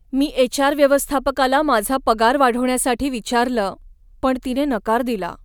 मी H. R. व्यवस्थापकाला माझा पगार वाढवण्यासाठी विचारलं पण तिने नकार दिला.